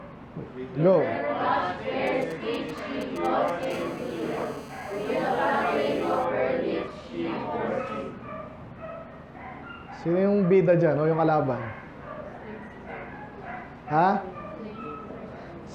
Go. Sino yung bida dyan o yung kalaban? Ha?